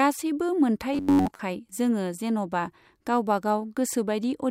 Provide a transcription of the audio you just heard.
गासैबो मोन्थाय दङखाय जोङो जेन'बा गावबा गाव गोसोबायदि